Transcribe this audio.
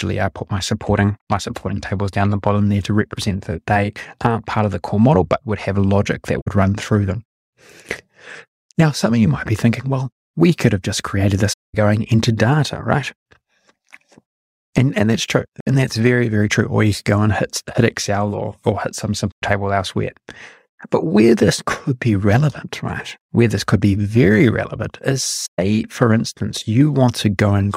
Usually I put my supporting my supporting tables down the bottom there to represent that they aren't part of the core model, but would have a logic that would run through them. Now, some of you might be thinking, well, we could have just created this going into data, right? And and that's true. And that's very, very true. Or you could go and hit, hit Excel or, or hit some simple table elsewhere. But where this could be relevant, right? Where this could be very relevant is say, for instance, you want to go and